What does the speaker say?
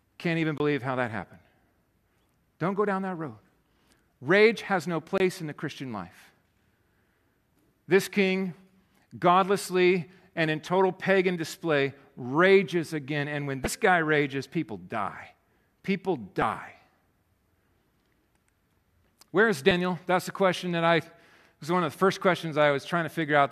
can't even believe how that happened. Don't go down that road. Rage has no place in the Christian life. This king, godlessly and in total pagan display, rages again. And when this guy rages, people die. People die. Where is Daniel? That's the question that I was one of the first questions I was trying to figure out